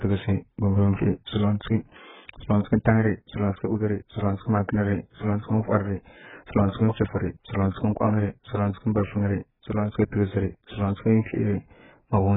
tǝghǝsi gwumrǝ wkli sǝlontwsughi sǝlontswughi tanri sǝlontswughi ɓughǝri sǝlontswughi makǝnri sǝlontswughi mfwaɗǝri sǝlontswughi nchwufǝri sǝlontswughi nkwangyri sǝlontswughi mbǝrǝfǝngyri sǝlontswughi tǝghǝsǝri sǝlontswughi wkli